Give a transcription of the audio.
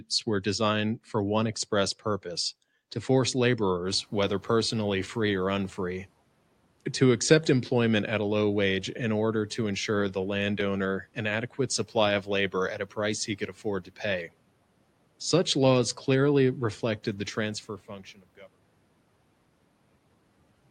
were designed for one express purpose to force laborers, whether personally free or unfree, to accept employment at a low wage in order to ensure the landowner an adequate supply of labor at a price he could afford to pay. Such laws clearly reflected the transfer function of government. By forcing the